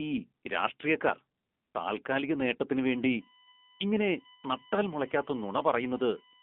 രാഷ്ട്രീയക്കാര്‍ താല്‍കാലികനേട്ടത്തിന് വേണ്ടി ഇങ്ങനെ നട്ടാല്‍ മുളയ്ക്കാത്ത നുണ പറയുന്നത്